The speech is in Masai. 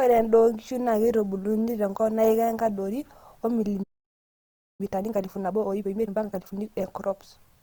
Ore endaa onkishu naa keitubuluni tenkop naikaa enkadori oo milimitani enkalifu nabo oip imiet mpaka nkalifuni crops.